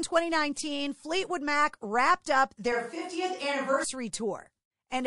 2019, Fleetwood Mac wrapped up their 50th anniversary tour and